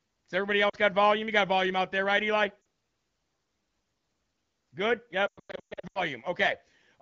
Has everybody else got volume? You got volume out there, right, Eli? Good? Yep. Okay, we got volume. Okay.